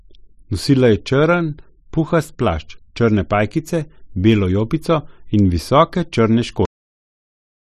Nosila je črn puhast plašč, črne pajkice, belo jopico in visoke črne škornje.